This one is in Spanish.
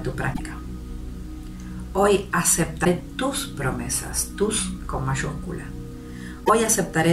tu práctica. Hoy aceptaré tus promesas, tus con mayúscula. Hoy aceptaré